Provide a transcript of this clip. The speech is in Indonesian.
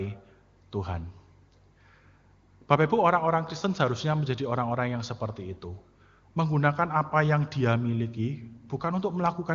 Tuhan. Bapak Ibu, orang-orang Kristen seharusnya menjadi orang-orang yang seperti itu. Menggunakan apa yang dia miliki bukan untuk melakukan